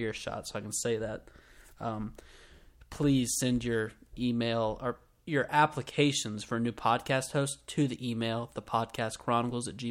earshot, so I can say that. Um, please send your email or your applications for a new podcast host to the email thepodcastchronicles at